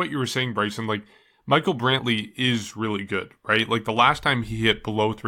what you were saying, Bryson, like Michael Brantley is really good, right? Like the last time he hit below